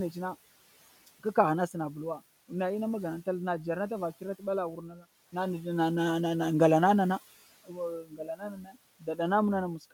netse na ka kagh na səna bəl wa na ina maga na tal na zhera ɗata va kyər ta ɓala wurna na-t-na-na-na ŋgala na nana oh ŋgala na nana, daɗa na nana maskale,